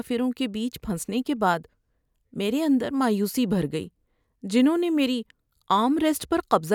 مسافروں کے بیچ پھنسنے کے بعد میرے اندر مایوسی بھر گئی جنہوں نے میری آرم ریسٹ پر قبضہ